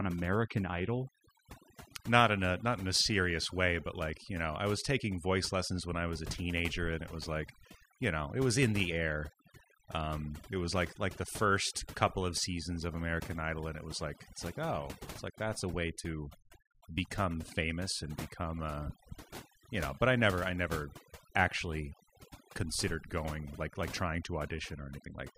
American Idol not in a not in a serious way, but like you know, I was taking voice lessons when I was a teenager, and it was like, you know, it was in the air. Um, it was like like the first couple of seasons of American Idol, and it was like it's like oh, it's like that's a way to become famous and become a, uh, you know. But I never I never actually considered going like like trying to audition or anything like